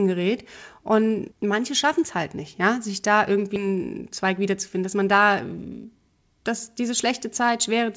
gerät. Und manche schaffen es halt nicht, ja, sich da irgendwie grünen Zweig wiederzufinden, dass man da das, diese schlechte Zeit, schwere